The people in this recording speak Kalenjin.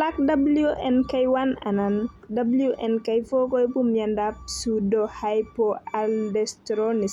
WNK1 anan WNK4 koipu miondop pseudohypoaldosteronism